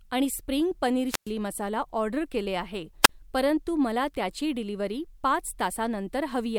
आणि spring paneer masala order केले आहे, परंतु मला त्याची डिलिवरी पाच तासानंतर हवी